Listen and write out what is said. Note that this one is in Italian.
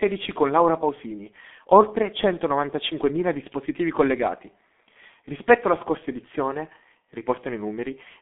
con Laura Pausini, oltre 195.000 dispositivi collegati. Rispetto alla scorsa edizione, riportano i numeri,